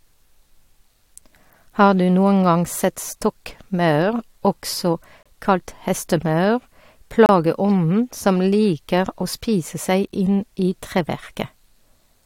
Har du noen gang sett stokkmaur, også kalt hestemaur, plageånden som liker å spise seg inn i treverket?